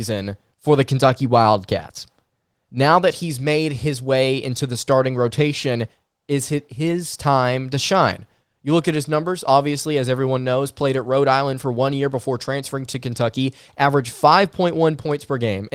season for the Kentucky Wildcats? Now that he's made his way into the starting rotation, is hit his time to shine. You look at his numbers, obviously, as everyone knows, played at Rhode Island for one year before transferring to Kentucky, averaged 5.1 points per game